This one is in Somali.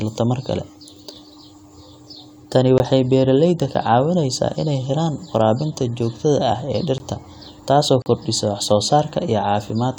helo tamar kale. Tani waxay beeralayda ka caawineysaa inay helaan waraabinta joogtada ah ee dhirta, taasoo kordhisa wax-soo-saarka iyo caafimaadka